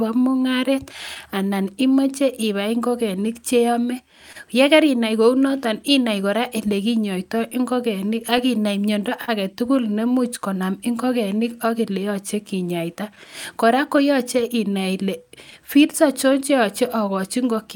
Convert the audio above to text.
mungaret anan imoche ibai ingogenik cheome. Ye kerinai kounotok i,inai kora olekinyoitoi ingogenik akinai miondoo agetugul neimuch konaam ingigenik ak ole yoche kinyaita. Kora koyoche inai Ile feeds achon cheoche akochi ingokiet,